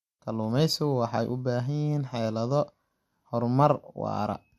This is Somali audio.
Kalluumaysigu waxay u baahan yihiin xeelado horumar waara.